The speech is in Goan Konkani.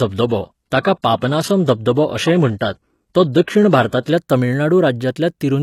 धबधबो, ताका पापनासम धबधबो अशेंय म्हण्टात, तो दक्षिण भारतांतल्या तमिळनाडू राज्यांतल्या